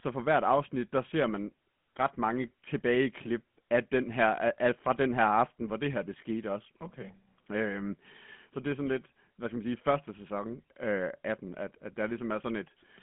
så for hvert afsnit, der ser man ret mange tilbageklip af den her, af, fra den her aften, hvor det her det skete også. Okay. Øhm, så det er sådan lidt, hvad skal man sige, første sæson øh, af den, at, at der ligesom er sådan et,